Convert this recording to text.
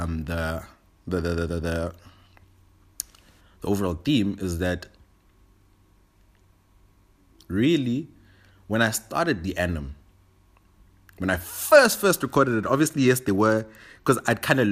um, the, the, the, the, the the overall theme is that really when I started the Annum, when I first first recorded it, obviously yes they were because I'd kind of